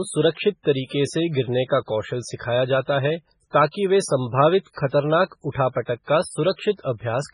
सुरक्षित तरीके से गिरने का कौशल सिखाया जाता है ताकि वे सम्भावित खतरनाक उठा पटक का सुरक्षित अभ्यास